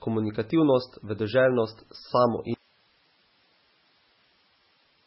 Komunikativnost, vedoželjnost, samoiniciativnost,